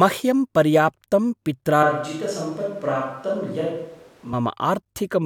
मह्यं पर्याप्तं पित्रार्जितसम्पत् प्राप्तम् यत् मम आर्थिकं